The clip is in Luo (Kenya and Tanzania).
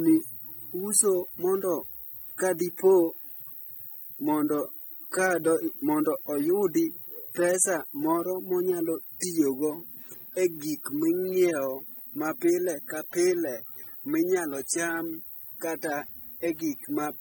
uso mondo kadipo, mondo oyudi pesa moro monyalo tiyogo e gik ming'iewo mapile ka pile minyalo cham kata e gik ma